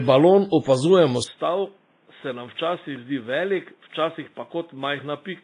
balon opazujemo s tal, se nam včasih zdi velik, včasih pa kot majhna